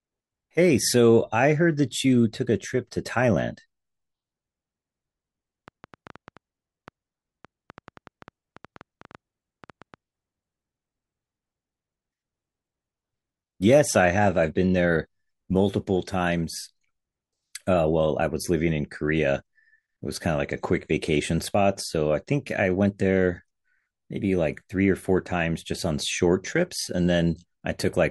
Hey, so I heard that you took a trip to Thailand. Yes, I have. I've been there multiple times. Uh, well, I was living in Korea. It was kind of like a quick vacation spot. So I think I went there maybe like three or four times just on short trips. And then I took like